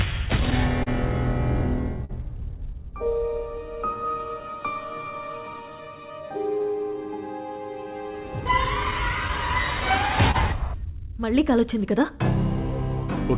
మళ్ళీ కలొచ్చింది కదా